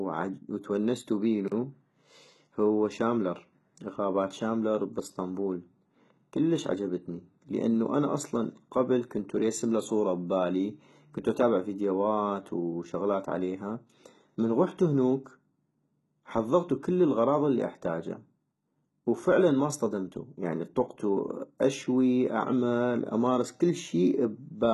وتونستو بينو هو شاملر، غابات شاملر باسطنبول، كلش عجبتني - لان انا اصلا قبل كنتو ريسملا صورة ابالي ، كنتو اتابع فيديوات وشغلات عليها، من غحتو هنوك حضغتو كل الغراض الي احتاجا، فعلا ما اصطدمتو ، يعني طقتو اشوي اعمل امارس كلشي ابالي